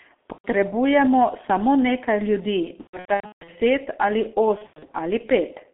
Potrebujemo samo nekaj ljudi, morda deset, ali osem, ali pet.